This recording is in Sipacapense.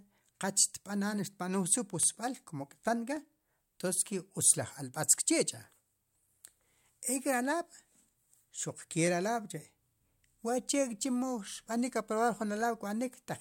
qatz xtb'an anma' tma'nul wu sub' pwu sb'al como k'ten k'a entons utz laj alb'atz k'chi cha, ek' ri alab' xuq ke ri alab' wak'che chemo rb'anik aprobar jun alab' kb'anik taq